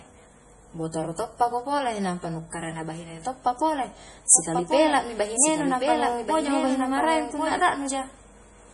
botoro toppako pole, nampa nukkarena bahine toppa pole, sikali pela mi bahinengnu nampa nu bojamo bahine maraeng punna a'ranu ja,